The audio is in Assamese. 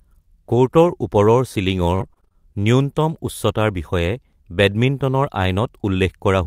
ক'ৰ্টৰ ওপৰৰ চিলিঙৰ নূন্যতম উচ্চতাৰ বিষয়ে বেডমিণ্টনৰ আইনত উল্লেখ কৰা